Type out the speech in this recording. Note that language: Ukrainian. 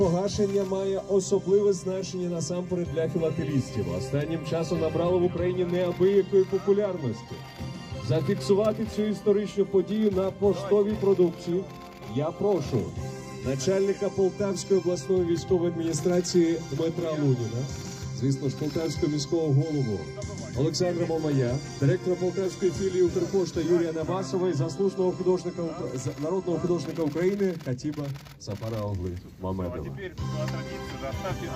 Спецпогашення має особливе значення насамперед для філателістів. Останнім часом набрало в Україні неабиякої популярності. Зафіксувати цю історичну подію на поштовій продукції я прошу начальника Полтавської обласної військової адміністрації Дмитра Луніна звісно ж, полтавського міського голову Олександра Мамая, директора полтавської філії Укрпошта Юрія Набасова і заслуженого художника народного художника України Хатіба Сапара Огли Мамедова.